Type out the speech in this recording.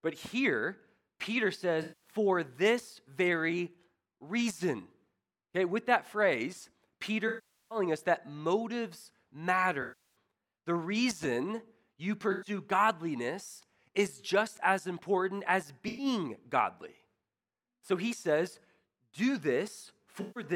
But here, Peter says, for this very reason. Okay, with that phrase, Peter telling us that motives matter. The reason you pursue godliness is just as important as being godly. So he says, Do this for